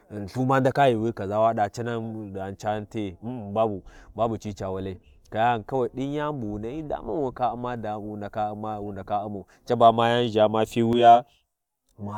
Lthu, ma ndaka yuuwi kaʒa waɗa cinan ɗghan cani te’e um-um babu ɓabuci ca walai, kayani kawai ɗin yani buwu nahyi daman wu ndaka Umma wu ndaka wu ndaka Umma, caba yanʒha ma fiwuya ma